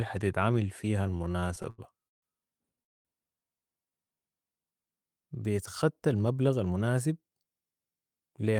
الحتتعمل فيها المناسبه ، بيتخت المبلغ المناسب ليها